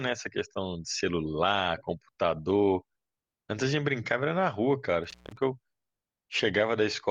né, essa questão de celular, computador. Antes a gente brincava era na rua, cara. que eu chegava da escola